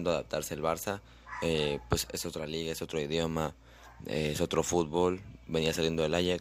adaptarse el Barça. Eh, pues es otra liga, es otro idioma, eh, es otro fútbol, venía saliendo del Ajax,